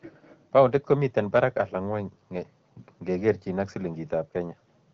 Paondit komiten parak alan ng'wony ngekerchin ak silingiitap kenya